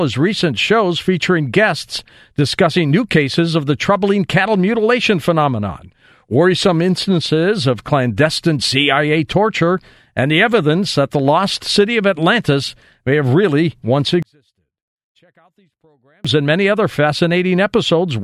as recent shows featuring guests discussing new cases of the troubling cattle mutilation phenomenon, worrisome instances of clandestine CIA torture, and the evidence that the lost city of Atlantis may have really once existed. Check out these programs and many other fascinating episodes